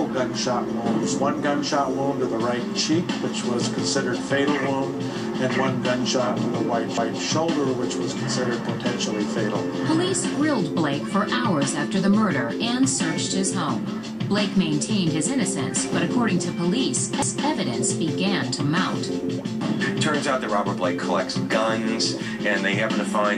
gunshot wounds, one gunshot wound to the right cheek, which was considered fatal wound, and one gunshot to the right shoulder, which was considered potentially fatal. Police grilled Blake for hours after the murder and searched his home. Blake maintained his innocence, but according to police, evidence began to mount. Turns out that Robert Blake collects guns, and they happen to find